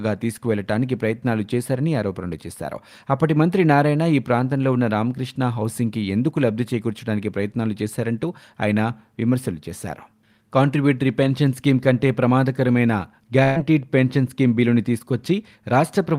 పక్కగా తీసుకువెళ్లటానికి ప్రయత్నాలు చేశారని ఆరోపణలు చేశారు అప్పటి మంత్రి నారాయణ ఈ ప్రాంతంలో ఉన్న రామకృష్ణ హౌసింగ్కి ఎందుకు లబ్ధి చేకూర్చడానికి ప్రయత్నాలు చేశారంటూ ఆయన విమర్శలు చేశారు కాంట్రిబ్యూటరీ పెన్షన్ స్కీమ్ కంటే ప్రమాదకరమైన గ్యారంటీడ్ పెన్షన్ స్కీమ్ బిల్లుని తీసుకొచ్చి రాష్ట్ర